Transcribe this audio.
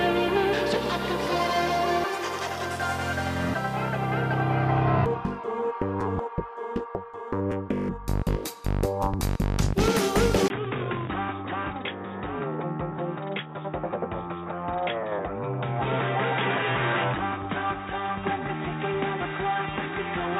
finally